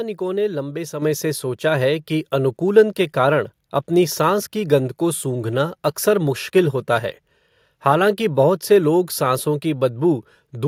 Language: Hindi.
ने लंबे समय से सोचा है कि अनुकूलन के कारण अपनी साँस की गंध को सूँघना अक्सर मुश्किल होता है, हालाँकि बहुत से लोग सांसों की बदबू